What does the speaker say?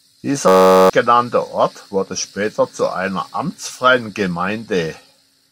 Dieser letztgenannte Ort wurde später zu einer amtsfreien Gemeinde.